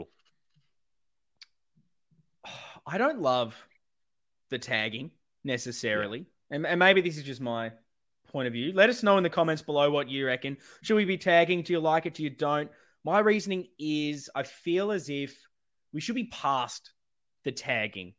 I don't love the tagging necessarily, yeah. and, and maybe this is just my point of view. Let us know in the comments below what you reckon. Should we be tagging? Do you like it? Do you don't? My reasoning is I feel as if we should be past the tagging